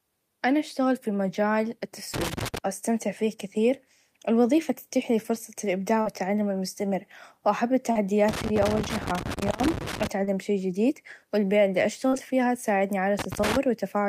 انا اشتغل في مچال التسويق أستمتع فيه كثير الوظيفه تتيحلي فرصه الإبداع و التعلم المستمر و أحب الاحديات إلي أواچها كل يوم أتعلم شئ چديد و البلد إلي أشتغل فيها تساعدني على التطور و تفاعل